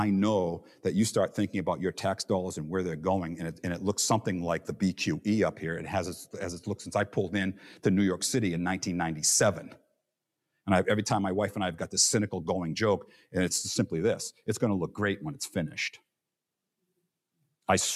I know that you start thinking about your tax dollars and where they're going, and it, and it looks something like the BQE up here. It has, its, as it looks since I pulled in to New York City in 1997. And I, every time my wife and I have got this cynical going joke, and it's simply this it's going to look great when it's finished. I